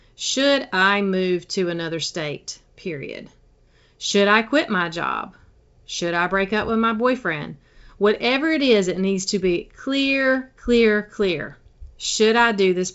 Should I move to another state? Period. Should I quit my job? Should I break up with my boyfriend? Whatever it is, it needs to be clear, clear, clear. Should I do this